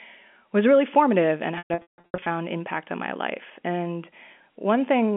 was really formative and had a pr- profound impact on my life. And one thing